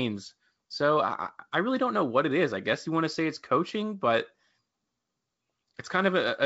games. So I, I really don't know what it is. I guess you want to say it's coaching, but it's kind of a,